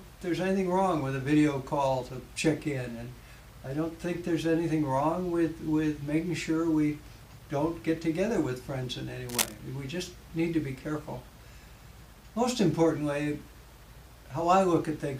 there's anything wrong with a video call to check in, and I don't think there's anything wrong with with making sure we don't get together with friends in any way. We just need to be careful. Most importantly, how I look at